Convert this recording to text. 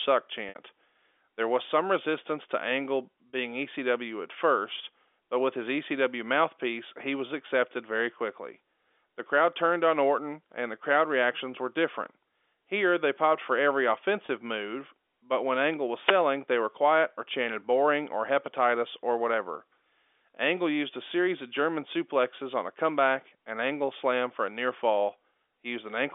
Suck chant. There was some resistance to Angle being ECW at first, but with his ECW mouthpiece, he was accepted very quickly. The crowd turned on Orton, and the crowd reactions were different. Here, they popped for every offensive move, but when Angle was selling, they were quiet or chanted boring or hepatitis or whatever. Angle used a series of German suplexes on a comeback, an angle slam for a near fall. He used an ankle